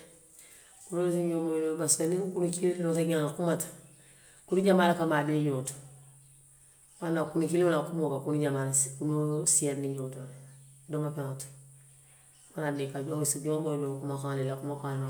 kunoolu se ñoŋ moyi noo le. Parise ke niŋ kunu kiliŋ loota a kumata kunu jamaa le ka maabee ñoo to. Wo le ye a tinna kunuŋ kiliŋo la kumoo ka kunu siyaandi ñoo to domofeŋo ti, wo le ye a tinna i se ñoŋ moyi noo kumakaŋo to, ila kumakaŋo